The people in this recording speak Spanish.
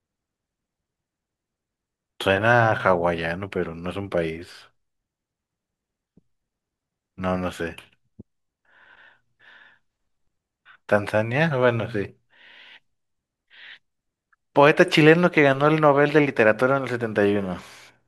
suena hawaiano, pero no es un país. No, no sé. ¿Tanzania? Bueno, sí. Poeta chileno que ganó el Nobel de Literatura en el